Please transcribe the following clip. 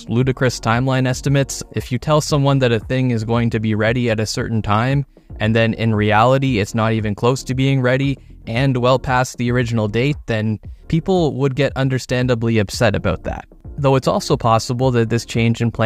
ludicrous timeline estimates. If you tell someone that a thing is going to be ready at a certain time, and then in reality it's not even close to being ready and well past the original date, then people would get understandably upset about that. Though it's also possible that this change in